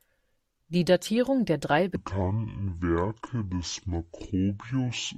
Die Datierung der drei bekannten Werke des Macrobius